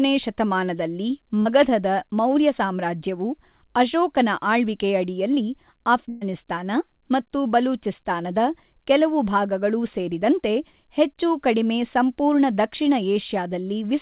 ಶತಮಾನದಲ್ಲಿ ಮಗಧದ ಮೌರ್ಯ ಸಾಮ್ರಾಜ್ಯವು ಅಶೋಕನ ಆಳ್ವಿಕೆಯಡಿಯಲ್ಲಿ ಅಫ್ಘಾನಿಸ್ತಾನ ಮತ್ತು ಬಲೂಚಿಸ್ತಾನದ ಕೆಲವು ಭಾಗಗಳು ಸೇರಿದಂತೆ ಹೆಚ್ಚುಕಡಿಮೆ ಸಂಪೂರ್ಣ ದಕ್ಷಿಣ ಏಷ್ಯಾದಲ್ಲಿ